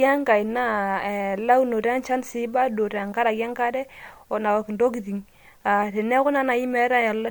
enkae naa elaunoto enchan sii bado tenkaraki enkare we enaok ntokitin . teneaku na nai meetae